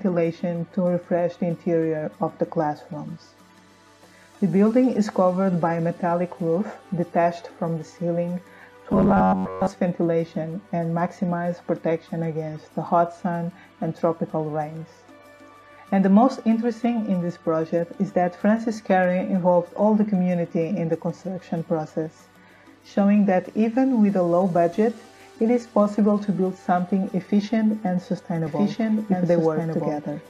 ventilation to refresh the interior of the classrooms. The building is covered by a metallic roof detached from the ceiling to allow cross ventilation and maximize protection against the hot sun and tropical rains. And the most interesting in this project is that Francis Kéré involved all the community in the construction process, showing that even with a low budget, it is possible to build something efficient and sustainable if they work together.